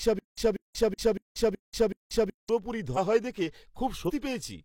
পুরোপুরি হয় দেখে খুব স্বস্তি পেয়েছি।